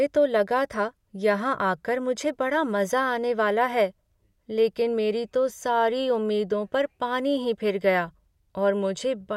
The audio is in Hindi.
तो लगा था यहां आकर मुझे बड़ा मज़ा आने वाला है, लेकिन मेरी तो सारी उम्मीदों पर पानी ही फिर गया और मुझे